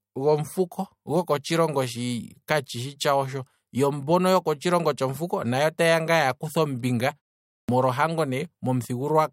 gomufuko goko tshilongo hono katshishi tshawo sho, yo mbono yoko tshilongo tshomufuko ota yeya oku kutha ombinga kotshilongo momuthigululwa